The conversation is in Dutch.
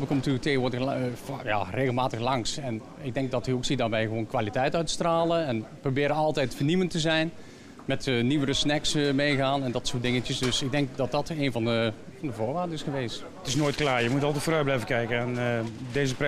komt u tegenwoordig eh, ja, regelmatig langs. En ik denk dat ook ziet daarbij gewoon kwaliteit uitstralen. En proberen altijd vernieuwend te zijn. Met eh, nieuwere snacks eh, meegaan en dat soort dingetjes. Dus ik denk dat dat een van de, van de, voorwaarden is geweest. Het is nooit klaar. Je moet altijd vooruit blijven kijken. En deze